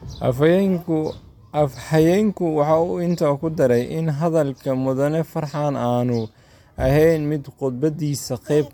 Afhayeenku waxa uu intaa ku daray in hadalka Mudane Farxan aanu ahayn mid khudbadiisa qayb